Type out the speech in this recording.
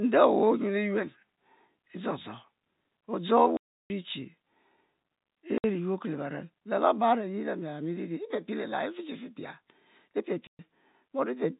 e'dzodzo o'dzo wu ori che iri yurki le beren, le laba are mi le-miel ami iri ri ya ipie pie lilam ife che ife pia ipie, but ipiepie